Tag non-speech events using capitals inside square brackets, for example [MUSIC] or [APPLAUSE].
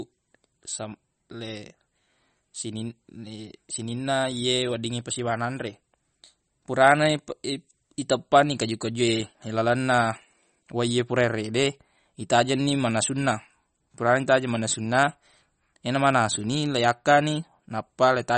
sem- le- sinin- [HESITATION] sininna ye weddingnge ipasiba nanre purana ip- iteppanni kaju-kaju e ilalenna wai e fura rede itajenni manasunna furana itajeng manasunna yena manasuni leiyakka ni nappa